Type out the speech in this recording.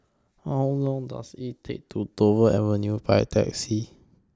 How Long Does IT Take to Dover Avenue By Taxi